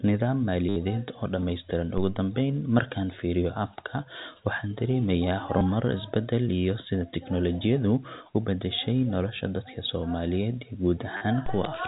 nidaam maaliyadeed oo dhameystiran. Ugu dambeyn, markaan fiiriyo app ka, waxa aan dareemayaa horumar, isbeddel, iyo sida tiknoolajiyadu u beddeshay nolosha dadka Soomaaliyeed iyo guud ahaan kuwa